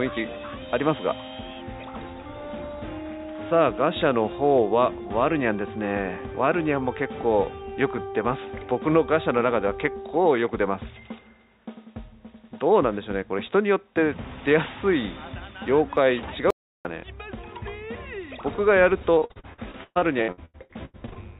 囲気ありますがさあガシャの方はワルニャンですねワルニャンも結構よく出ます僕のガシャの中では結構よく出ますどうなんでしょうねこれ人によって出やすい妖怪違うかね僕がやるとサルニャン